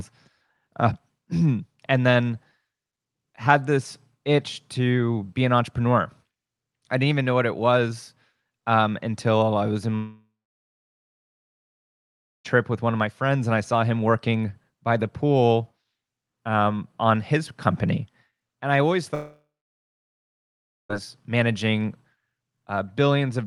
uh, and then had this itch to be an entrepreneur. I didn't even know what it was um, until I was in my trip with one of my friends, and I saw him working by the pool um, on his company, and I always was managing uh, billions of